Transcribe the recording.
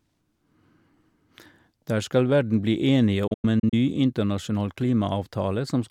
Der skal verden bli enige om en ny internasjonal klimaavtale som